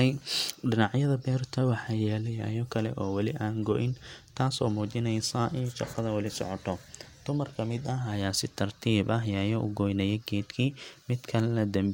Dhinacyada beerta waxaa yaal yaanyo kale oo weli aan go’in, taasoo muujinaysa in shaqada weli socoto. Dumar ka mid ah ayaa si tartiib ah yaanyo uga goynaya geedkii, mid kalena